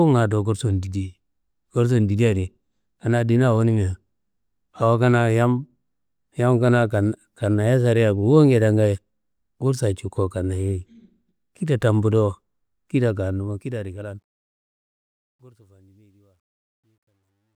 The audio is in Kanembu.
nguwunga ngaayo gursun tidi, gursun tidia adi kanaa dina wunume awo kanaa yam, kanaa kannayo soriya gufunguedea ngaayo gursayi cuko kannayei, kida tambudowo kida fandumo, kida adi klan gursu fandimiyediwa niyi kannimi